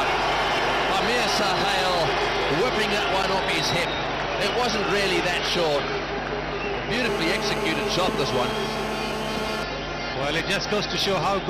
Amir Sohail whipping that one off his hip. It wasn't really that short. Beautifully executed shot, this one. Well, it just goes to show how